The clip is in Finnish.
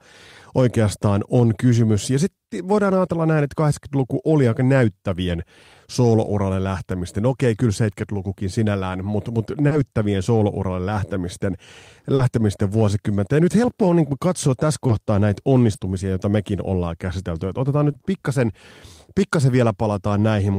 oikeastaan on kysymys. Ja sitten voidaan ajatella näin, että 80-luku oli aika näyttävien soolouralle lähtemisten, no okei kyllä 70-lukukin sinällään, mutta mut näyttävien soolouralle lähtemisten, lähtemisten vuosikymmentä. Ja nyt helppo on niin katsoa tässä kohtaa näitä onnistumisia, joita mekin ollaan käsitelty. Et otetaan nyt pikkasen, pikkasen vielä palataan näihin,